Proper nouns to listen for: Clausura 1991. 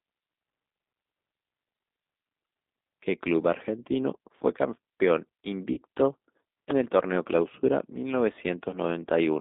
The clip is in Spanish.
¿Qué club argentino fue campeón invicto en el torneo Clausura 1991?